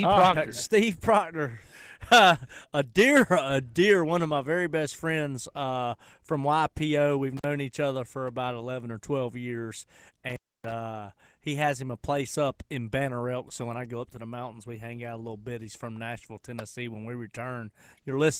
Proctor. Steve Proctor, a dear, a dear, one of my very best friends uh, from YPO. We've known each other for about eleven or twelve years, uh, he has him a place up in Banner Elk. So when I go up to the mountains, we hang out a little bit. He's from Nashville, Tennessee. When we return, you're